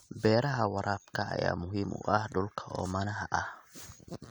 Beeraha waraabka ayaa muhiim u ah dhulka oomanaha ah.